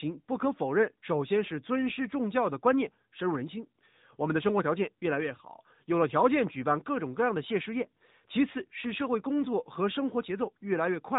行，不可否认，首先是尊师重教的观念深入人心。我们的生活条件越来越好，有了条件举办各种各样的谢师宴。其次是社会工作和生活节奏越来越快，